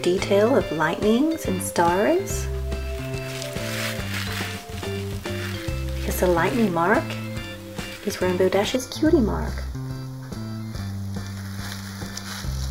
detail of lightnings and stars. Because the lightning mark is Rainbow Dash's cutie mark.